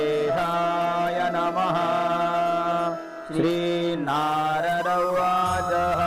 गणेशाय नमः श्रीनारवाचः